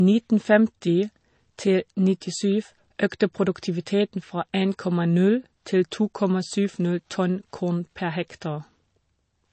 1950 - 97 økte produktiviteten fra 1,0 til 2,70 tonn korn pr. hektar.